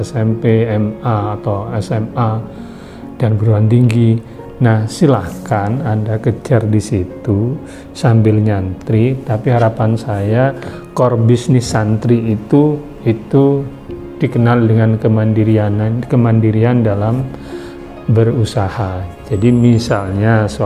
SMP, MA atau SMA, dan perguruan tinggi Nah, silahkan Anda kejar di situ sambil nyantri, tapi harapan saya core bisnis santri itu itu dikenal dengan kemandirian kemandirian dalam berusaha. Jadi misalnya